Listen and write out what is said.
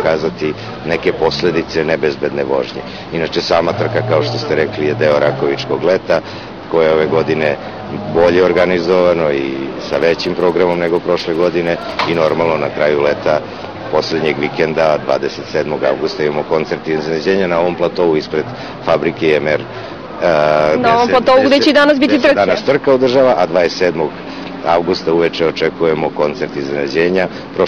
pokazati neke posledice nebezbedne vožnje. Inače, sama trka, kao što ste rekli, je deo Rakovičkog leta, koje je ove godine bolje organizovano i sa većim programom nego prošle godine i normalno na kraju leta poslednjeg vikenda, 27. augusta imamo koncert iznenađenja na ovom platovu ispred fabrike MR. Uh, e, na ovom platovu gde će danas biti trka. Danas trka održava, a 27 avgusta uveče očekujemo koncert iznenađenja. Prošle